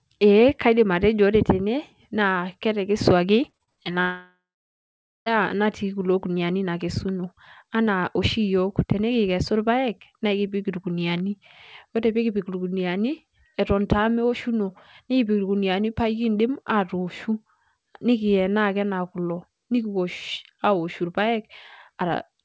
Ee kaidim atejo ore tene, naa ketekesuaki enadaa. Endaa natii kulo kuniyiani nakesuno. Enaa oshi yiok, tenikikesu irpaek, nakipik irkuniyiani. Ore pikipik irkuniyiani, eton taa meoshuno, nikipik irkuniyiani pakidim atooshu. Nikienaa ake enaa kulo. Nikiwosh awoshu irpaek,